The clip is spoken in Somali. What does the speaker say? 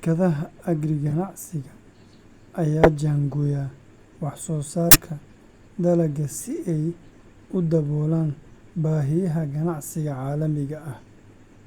Shirkadaha Agri-ganacsiga ayaa jaangooya wax soo saarka dalagga si ay u daboolaan baahiyaha ganacsiga caalamiga ah.